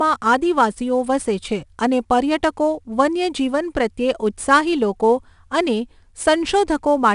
આદિવાસીઓ વસે છે અને પર્યટકો, વન્યજીવન પ્રત્યે ઉત્સાહી લોકો અને સંશોધકો